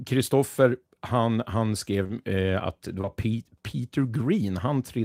Kristoffer mm. eh, han, han skrev eh, att det var P Peter Green han